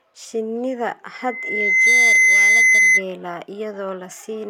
Shinnida had iyo jeer waa la daryeelaa iyadoo la